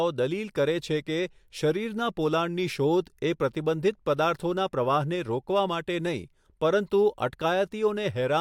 દલીલ કરે છે કે શરીરના પોલાણની શોધ એ પ્રતિબંધિત પદાર્થોના પ્રવાહને રોકવા માટે નહીં પરંતુ અટકાયતીઓને હેરાન